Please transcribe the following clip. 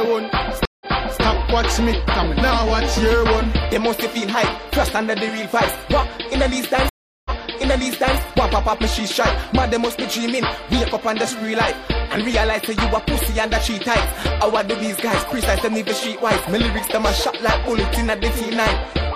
one. Stop watch me, come now watch year one. They must be feel hype, first under the real vibes. What in the these times? What pop up she shy. Man, they must be dreaming. Wake up on the street life and realize that you a pussy and that she tight. How do these guys precise? them even street wise? My lyrics them a shot like bullets in a T9.